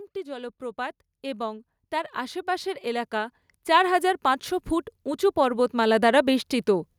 কেম্প্টি জলপ্রপাত এবং তার আশেপাশের এলাকা চার হাজার পাঁচশো ফুট উঁচু পর্বতমালা দ্বারা বেষ্টিত।